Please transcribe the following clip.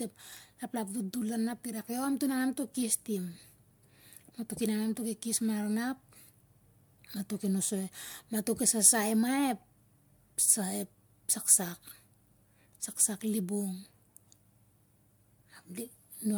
ep laplap durdur larna ap di rak io amtoh inan amtoh kes tim, mato ki inan ma mato ki kes ma lama ap, mato ki nosoi mato ki sasai ma ep sa ep saksak. saksak libung. apdi nos